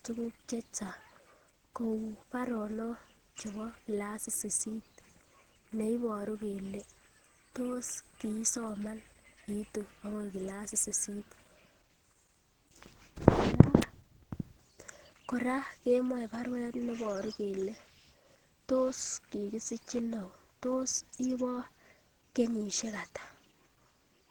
tukuk chechang kou baronok chebo kilasit sisit neiboru kele tos kisoman itu akoi kilasit sisit, koraa kemoi barwek neiboru kele tos kikisichi ou tos iboo kenyoshek atak.